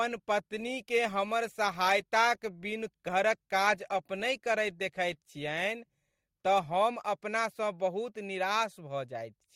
पत्नीकेँ हमर सहायताक बिनु घरक काज अपनहि करैत देखैत छियनि तँ हम अपनासँ बहुत निराश भऽ जाइत